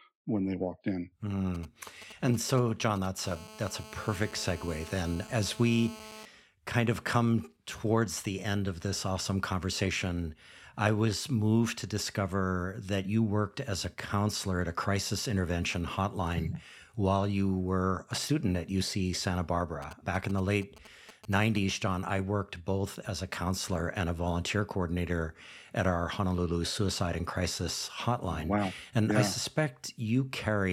when they walked in. Mm. And so, John, that's a that's a perfect segue. Then, as we kind of come towards the end of this awesome conversation, I was moved to discover that you worked as a counselor at a crisis intervention hotline mm-hmm. while you were a student at UC Santa Barbara back in the late 90s, John, I worked both as a counselor and a volunteer coordinator at our Honolulu Suicide and Crisis Hotline. Wow. And yeah. I suspect you carry